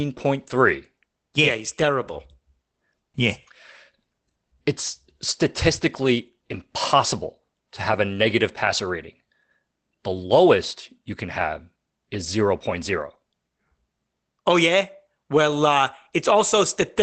13.3 yeah. yeah, he's terrible. Yeah. It's statistically impossible to have a negative passer rating. The lowest you can have is 0.0. Oh, yeah? Well, uh, it's also